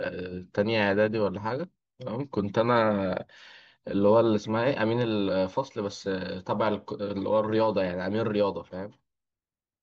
آه، تانية اعدادي ولا حاجه تمام كنت انا اللي هو اللي اسمها ايه امين الفصل بس آه، تبع الك- اللي هو الرياضه يعني امين الرياضه فاهم